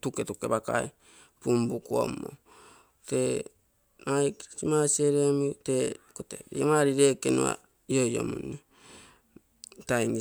tuketukepakomo punpukumommo. Tee nagai christmas ere omi tee iko tee ligomma holiday ekenua ioiomunne. taim